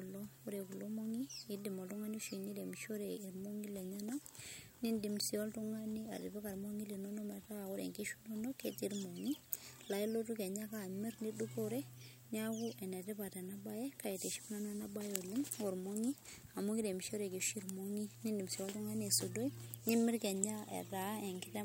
kulo indim oltungani airemishore nindim sii oltungani atipika inkishu inonok metaa ketii irmongi piimir ake tenkae rishata nidupore neeku kaitisip nanu ena baye oleng amu ene tipa naa ene